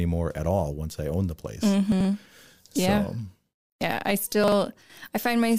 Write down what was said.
anymore at all once I own the place. Mm-hmm. Yeah. So. Yeah, I still I find